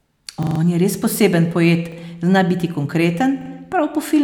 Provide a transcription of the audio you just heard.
On je res poseben poet, zna biti konkreten, prav po